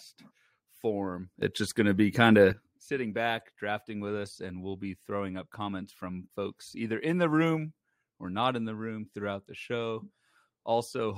form. It's just going to be kind of sitting back, drafting with us, and we'll be throwing up comments from folks either in the room or not in the room throughout the show. Also,